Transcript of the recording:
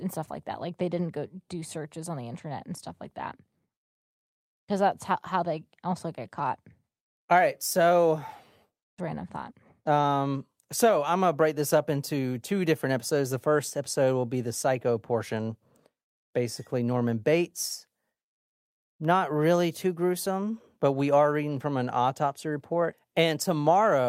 and stuff like that like they didn't go do searches on the internet and stuff like that because that's how, how they also get caught. All right, so random thought. Um, so I'm gonna break this up into two different episodes. The first episode will be the psycho portion, basically Norman Bates. Not really too gruesome, but we are reading from an autopsy report. And tomorrow